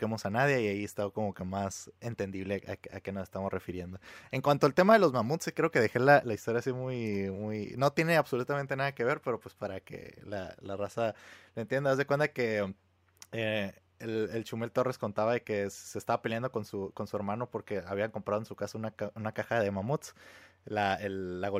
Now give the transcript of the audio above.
eduquemos a nadie y ahí está como que más entendible a, qué nos estamos refiriendo. En cuanto al tema de los mamuts, creo que dejé la, historia así muy, muy, no tiene absolutamente nada que ver, pero pues para que la, raza lo entienda, haz de cuenta que... Eh, el, Chumel Torres contaba de que se estaba peleando con su, con su hermano porque habían comprado en su casa una, caja de mamuts, la, el, la